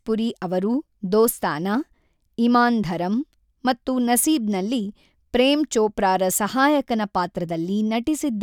ಪುರಿ ಅವರು ದೋಸ್ತಾನಾ, ಇಮಾನ್ ಧರಮ್ ಮತ್ತು ನಸೀಬ್‌ನಲ್ಲಿ ಪ್ರೇಮ್ ಚೋಪ್ರಾರ ಸಹಾಯಕನ ಪಾತ್ರದಲ್ಲಿ ನಟಿಸಿದ್ದರು.